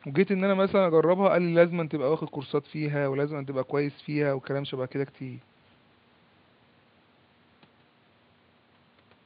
وجيت ان انا مثلا اجربها قال لي لازم أن تبقى واخد كورسات فيها ولازم أن تبقى كويس فيها وكلام شبه كده كتير